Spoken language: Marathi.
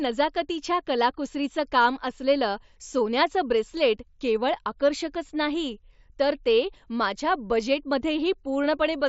नजाकतीच्या कलाकुसरीचं काम असलेलं सोन्याचं ब्रेसलेट केवळ आकर्षकच नाही, तर ते माझ्या बजेटमध्येही पूर्णपणे